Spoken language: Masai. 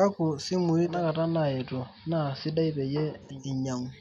kaku simui tenakata nayetuo naa sidai peyie ainyangu